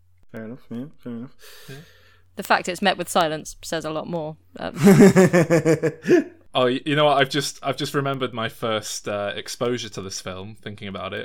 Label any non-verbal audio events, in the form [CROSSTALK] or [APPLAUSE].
Fair enough. Yeah. Fair enough. Yeah. The fact it's met with silence says a lot more. Um. [LAUGHS] oh, you know what? I've just I've just remembered my first uh, exposure to this film. Thinking about it,